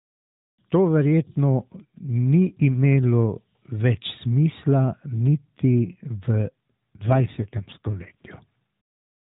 To verjetno ni imelo več smisla niti v dvajsetem stoletju!